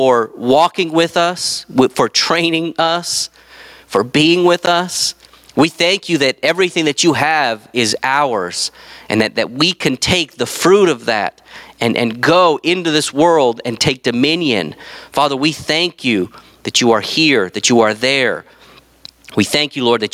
for walking with us, for training us, for being with us. We thank you that everything that you have is ours and that, that we can take the fruit of that and, and go into this world and take dominion Father, we thank you that you are here, that you are there. We thank you, Lord, that